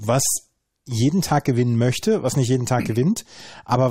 was jeden Tag gewinnen möchte, was nicht jeden Tag gewinnt, aber was